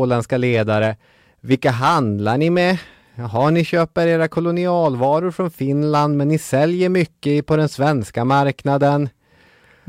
åländska ledare vilka handlar ni med? Jaha, ni köper era kolonialvaror från Finland men ni säljer mycket på den svenska marknaden.